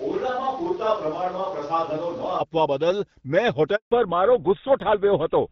ઓરડામાં પૂરતા પ્રમાણમાં પ્રસાધનો ન આપવા બદલ મેં હોટલ પર મારો ગુસ્સો ઠાલવ્યો હતો.